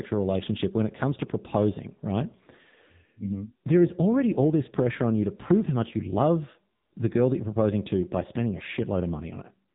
relationship, when it comes to proposing, right, mm-hmm. there is already all this pressure on you to prove how much you love the girl that you're proposing to by spending a shitload of money on her,